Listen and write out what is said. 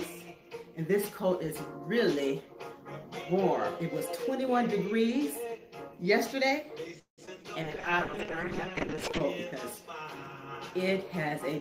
And this coat is really warm. It was 21 degrees yesterday and I was burning up in this coat because it has a